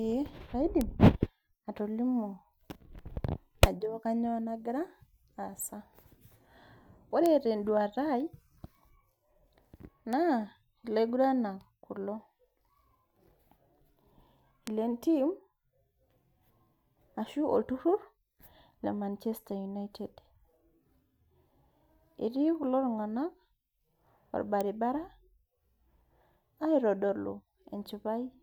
Ee kaidim, atolimu ajo kanyioo nagira aasa. Ore teduata ai, naa ilaiguranak kulo. Lentim, ashu olturrur, le Manchester United. Etii kulo tung'anak orbaribara, aitodolu enchipai